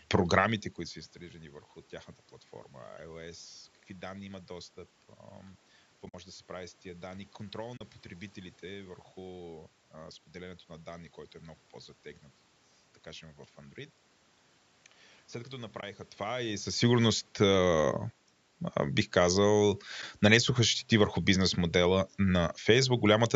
програмите, които са инсталирани върху тяхната платформа, iOS, какви данни има достъп, какво може да се прави с тия данни, контрол на потребителите върху споделянето на данни, който е много по-затегнат, да кажем, в Android. След като направиха това и със сигурност бих казал, нанесоха щети върху бизнес модела на Facebook. Голямата